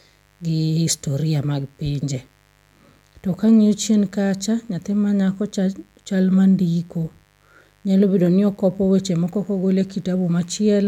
gi historia mag pinje. To kang'io chien kacha, nyathi manyakocha chal mandiko, nyalo bedo ni okopo weche moko kogole kitabu machielo